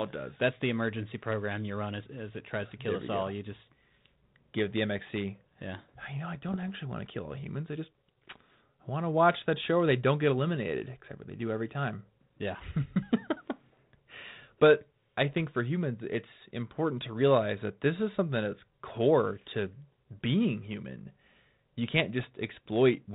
it does. That's the emergency program you run as, as it tries to kill there us all. Go. You just give the MXC. Yeah. You know, I don't actually want to kill all humans. I just I want to watch that show where they don't get eliminated, except what they do every time. Yeah. but I think for humans, it's important to realize that this is something that's core to being human. You can't just exploit